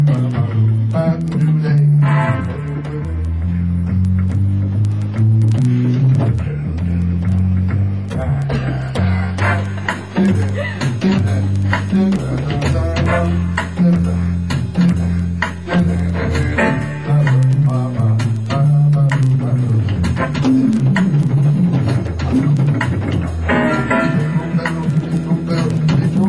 Mm-hmm.